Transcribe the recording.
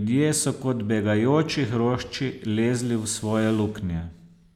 Ljudje so kot begajoči hrošči lezli v svoje luknje.